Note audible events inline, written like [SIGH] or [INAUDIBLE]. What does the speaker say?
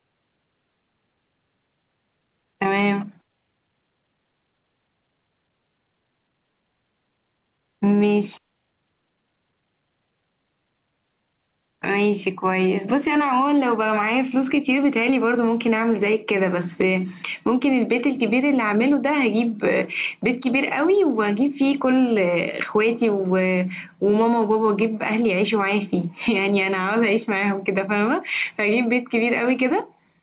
تمام ماشي ماشي كويس بصي انا عموما لو بقى معايا فلوس كتير بتهيألي برضو ممكن اعمل زيك كده بس ممكن البيت الكبير اللي اعمله ده هجيب بيت كبير قوي واجيب فيه كل اخواتي و- وماما وبابا واجيب اهلي يعيشوا معايا فيه [LAUGHS] يعني انا عاوزه اعيش معاهم كده فاهمه فاجيب بيت كبير قوي كده